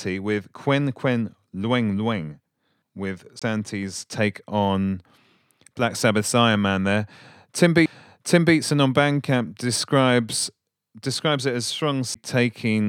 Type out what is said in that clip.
with Quen Quen Lueng Lueng, with Santi's take on Black Sabbath's Iron Man there. Tim Beatson on Bandcamp describes describes it as Shrung taking